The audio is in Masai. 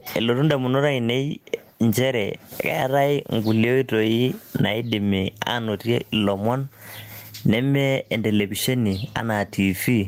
aiinei inchere keetae kuli oitoi naaidimi anotie ilomon neme entelepisheni anaa tv